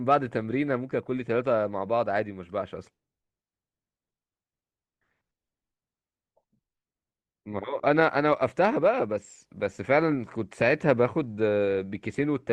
بعد تمرينة ممكن آكل لي ثلاثة مع بعض عادي ما أشبعش أصلا ما هو أنا أنا وقفتها بقى بس بس فعلا كنت ساعتها باخد آه، بكيسين والتلاتة